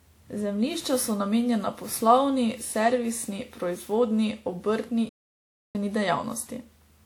Zemljišča so namenjena poslovni, servisni, proizvodni, obrtni storitveni dejavnosti.